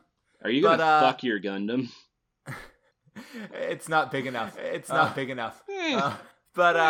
are you gonna uh, fuck your Gundam? it's not big enough. Uh, eh. But